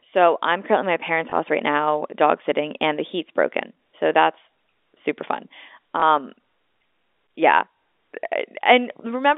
So I'm currently at my parents' house right now, dog sitting, and the heat's broken. So that's super fun. Um, yeah. And remember,